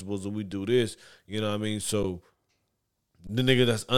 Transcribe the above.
and we do this. You know what I mean? So the nigga that's under